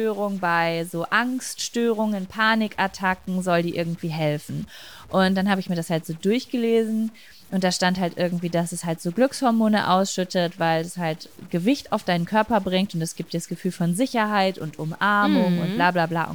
bei so Angststörungen, Panikattacken, soll die irgendwie helfen. Und dann habe ich mir das halt so durchgelesen und da stand halt irgendwie, dass es halt so Glückshormone ausschüttet, weil es halt Gewicht auf deinen Körper bringt und es gibt dir das Gefühl von Sicherheit und Umarmung mhm. und bla bla bla und